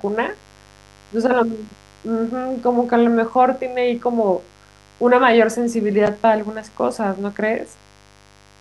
cuna. Entonces, a lo- ujú, como que a lo mejor tiene ahí como una mayor sensibilidad para algunas cosas, ¿no crees?